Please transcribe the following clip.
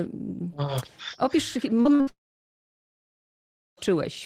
Opisz moment, w zobaczyłeś